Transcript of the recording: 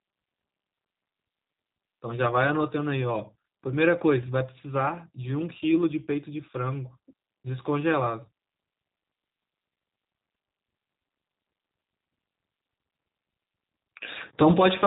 Então já vai anotando aí, ó. Primeira coisa, você vai precisar de um quilo de peito de frango descongelado. Então pode